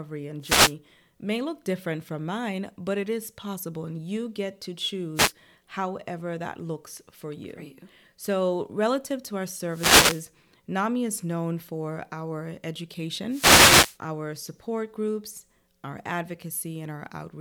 and journey may look different from mine, but it is possible. And you get to choose however that looks For you. For you. So, relative to our services, NAMI is known for our education, our support groups, our advocacy, and our outreach.